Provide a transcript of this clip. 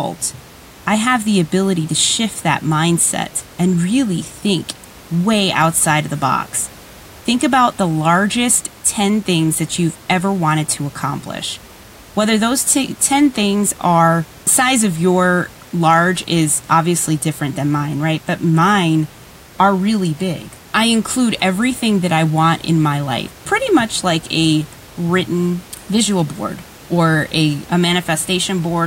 I have the ability to shift that mindset and really think way outside of the box. Think about the largest 10 things that you've ever wanted to accomplish. Whether those t- 10 things are size of your large is obviously different than mine, right? But mine are really big. I include everything that I want in my life, pretty much like a written visual board or a, a manifestation board